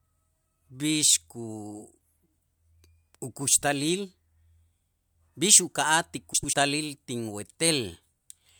b'ix ku ukuxtalil b'ix uka'aj ti kuxtalil tinwetel